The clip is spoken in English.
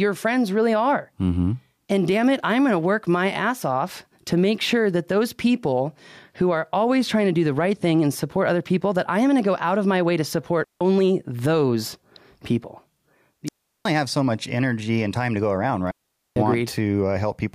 your friends really are. Mm-hmm. And damn it, I'm going to work my ass off to make sure that those people who are always trying to do the right thing and support other people, that I am going to go out of my way to support only those people. Because only have so much energy and time to go around, right? want agreed. to uh, help people